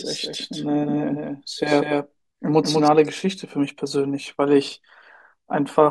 ist echt eine, eine sehr emotionale Geschichte für mich persönlich, weil ich einfach